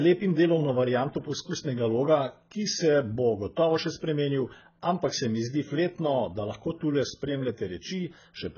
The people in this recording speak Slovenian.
lepim delovno varianto poskusnega loga, ki se bo gotovo še spremenil, ampak se mi zdi fletno, da lahko tule spremljate reči, še